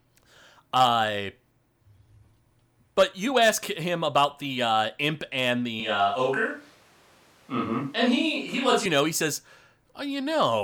Uh, but you ask him about the uh, imp and the uh, ogre, mm-hmm. and he he lets you know. He says, oh, "You know,